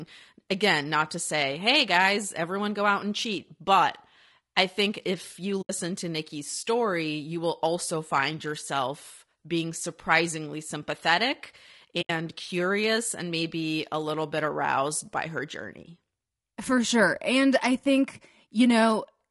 Again, not to say, hey guys, everyone go out and cheat, but I think if you listen to Nikki's story, you will also find yourself being surprisingly sympathetic and curious and maybe a little bit aroused by her journey. For sure. And I think, you know,